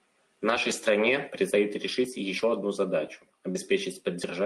Нашей стране предстоит решить еще одну задачу — обеспечить поддержание